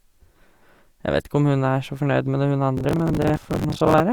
Jeg vet ikke om hun er så fornøyd med det, hun andre, men det får nå så være.